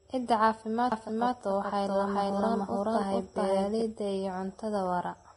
Ciidda caafimaadka qabta waxay lama huraan u tahay beeralayda iyo cuntada waara.